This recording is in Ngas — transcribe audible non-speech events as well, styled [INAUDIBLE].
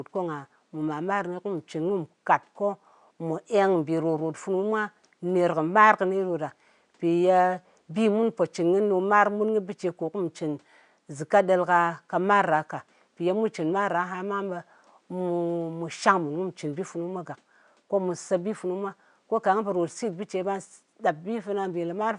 ko nga màr-marni, kù cɨn kù kat, kù eng mbì ròt-ròt funu mwa ner kɨ mar kɨni ɗo ɗa. Mpì ye bi mu pò cɨn kɨni ɗo mwar. Mun kɨ bɨ ce kò kù cɨn zɨka ɗel ka mar a ka. Mpì ye mu cɨn mar a aha ɓang ɓe mu [HESITATION] mu shang mun kù cɨn bi funu mwa gàk. Ko mu se bi funu mwa. Ko ka nga po ròt sit bɨ ce ɓa ɗap bi fana mbì lɨmar